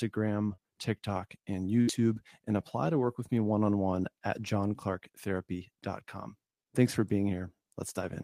Instagram, TikTok, and YouTube, and apply to work with me one on one at johnclarketherapy.com. Thanks for being here. Let's dive in.